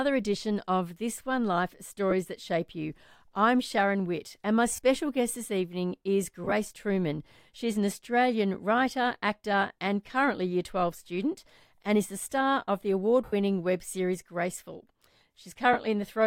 edition of This One Life Stories That Shape You. I'm Sharon Witt, and my special guest this evening is Grace Truman. She's an Australian writer, actor, and currently Year 12 student, and is the star of the award winning web series Graceful. She's currently in the throes